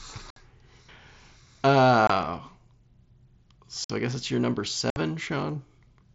Uh, so I guess it's your number seven, Sean.